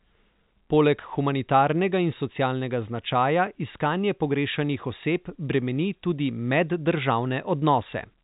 Poleg humanitarnega in socialnega značaja iskanje pogrešanih oseb bremeni tudi meddržavne odnose.